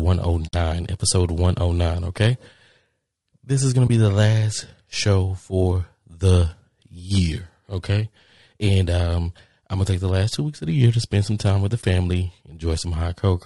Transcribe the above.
109. Episode 109, okay? This is going to be the last show for the year, okay? And um, I'm going to take the last two weeks of the year to spend some time with the family, enjoy some hot cocoa,